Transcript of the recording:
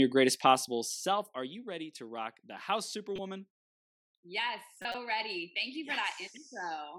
Your Greatest Possible Self. Are you ready to rock the house, Superwoman? Yes, so ready. Thank you for yes. that intro.